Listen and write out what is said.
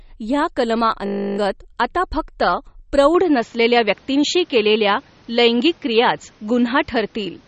ह्या कलमा अंतर्गत आता फक्त प्रौढ नसलेल्या व्यक्तिंशी केलेल्या लैंगिक क्रियाच गुऩ्हा ठरतील.